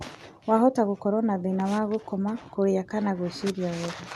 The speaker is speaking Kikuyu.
Wahota gũkoro na thĩna wa gũkoma, kũrĩa kana gwĩciria wega